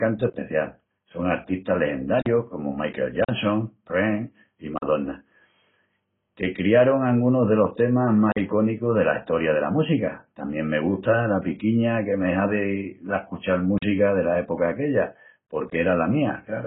encantu especial. Son artistas legendarius comu Michael Jackson, Prince i Madonna, que criarun angunus delos temas más icónicus dela estoria dela música. Tamién me gusta la piquiña que me hazi l'ascuchal música dela epoca aquella, porque era la mía, craru.